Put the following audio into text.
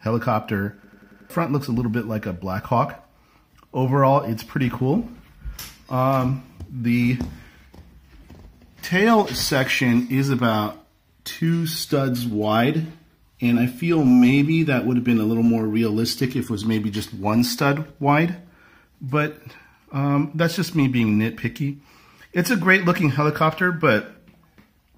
helicopter. front looks a little bit like a Black Hawk. Overall, it's pretty cool. Um, the tail section is about two studs wide, and I feel maybe that would have been a little more realistic if it was maybe just one stud wide but um, that's just me being nitpicky. It's a great looking helicopter, but